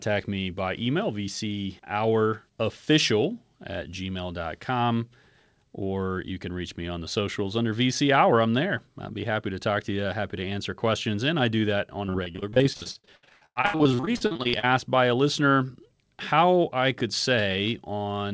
contact me by email, vchourofficial at gmail.com, or you can reach me on the socials under VC Hour. I'm there. I'd be happy to talk to you, happy to answer questions, and I do that on a regular basis. I was recently asked by a listener how I could say on